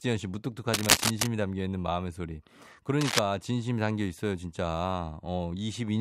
씨 무뚝뚝하지만 진심이 담겨 있는 마음의 소리. 그러니까 진심이 담겨 있어요, 진짜. 어, 22년